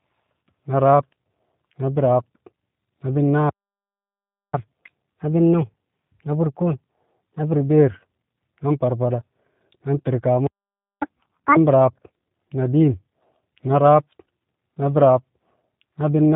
na rab, na bi̱raab, na bi̱nnaar, na bi̱nnu̱ng, na burkuun na burbeer, na farfada, na ti̱rkamo̱, ko̱o̱m bi̱raab, na diin, na rab, na bi̱raab, na bi̱nnaar,